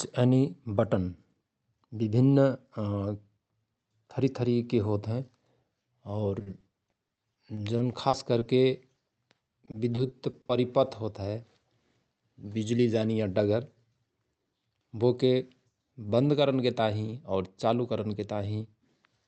Any button विभिन्न थरि थरिके होत हयं । और जम खास करके विद्युत्त परिपथ होत हय विजुलि जानिया डगर बोके बन्द करनके ताहिँ और चालु करनके ताहिँ